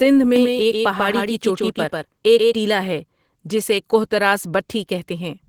سندھ میں ایک پہاڑی کی چوٹی پر ایک ٹیلہ ہے جسے کوہتر اس بٹھی کہتے ہیں ۔